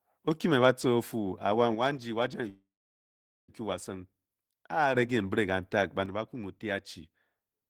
okime batche ofu wanji wa asang eku wa-sung,